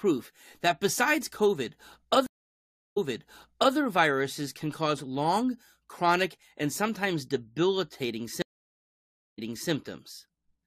proof that besides COVID, other viruses can cause long, chronic, and sometimes debilitating symptoms.